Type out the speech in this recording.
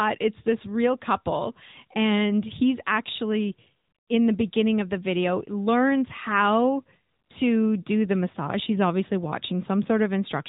hot. It's this real couple. And he's actually in the beginning of the video learns how to do the massage. He's obviously watching some sort of instructions.